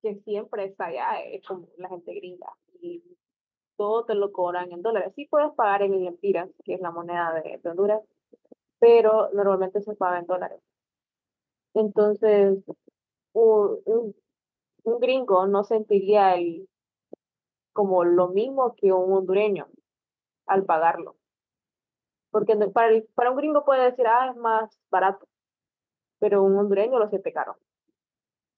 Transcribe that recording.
que siempre está allá, es como la gente gringa, y todo te lo cobran en dólares. Sí puedes pagar en lempiras, que es la moneda de, de Honduras, pero normalmente se paga en dólares. Entonces, un, un- un gringo no sentiría el, como lo mismo que un hondureño al pagarlo, porque no- para, el- para un gringo puede decir, ah, es más barato, pero un hondureño lo siente caro.